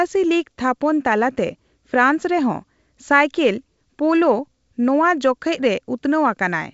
League ᱛᱷᱟᱯᱚᱱ ᱛᱟᱞᱟᱛᱮ France ᱨᱮᱦᱚᱸ ᱥᱟᱭᱠᱮᱞ ᱯᱳᱞᱳ ᱱᱚᱣᱟ ᱡᱚᱠᱷᱮᱡ ᱨᱮ ᱩᱛᱱᱟᱹᱣ ᱟᱠᱟᱱᱟᱭ ᱾